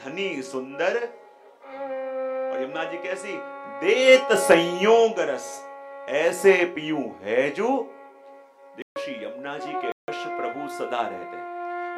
धनी सुंदर और यमुना जी कैसी देत संयोग रस ऐसे पियू है जो देखो श्री यमुना जी के वश प्रभु सदा रहते हैं